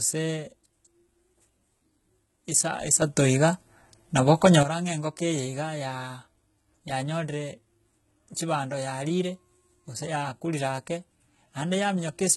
goseee isa isato iga, nabo okonyora ng'a engoko eye iga yaaa yanyorire chibando yarire gose yakurire ake, naende yaminyoka